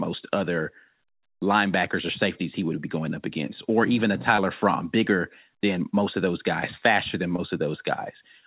most other linebackers or safeties he would be going up against, or even a mm-hmm. Tyler Fromm, bigger than most of those guys, faster than most of those guys.